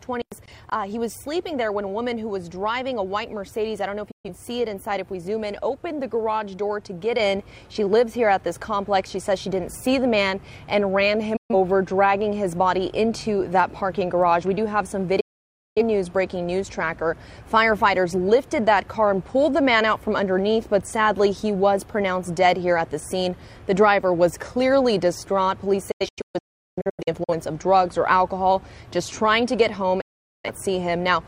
20s, uh, he was sleeping there when a woman who was driving a white Mercedes, I don't know if see it inside if we zoom in, opened the garage door to get in. She lives here at this complex. She says she didn't see the man and ran him over, dragging his body into that parking garage. We do have some video News breaking news news tracker. Firefighters lifted that car and pulled the man out from underneath, but sadly, he was pronounced dead here at the scene. The driver was clearly distraught. Police say she was not under the influence of drugs or alcohol, just trying to get home not see him. Now,